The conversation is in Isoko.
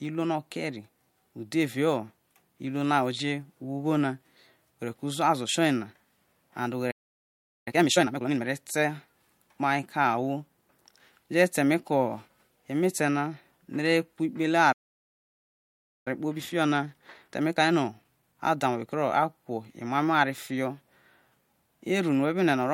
ugho no̱ oke ri uderio iruo na oje wo igho na, oghere ke uzuazo tio ne na oye me gwo̱lo̱ me̱re̱ ta ke ahwo me je ta e̱me ko eme̱te na ne re kuo ikpele avare fio na re a duo omo ma re a kuo emana o̱ eware fio eru no we be rue̱ na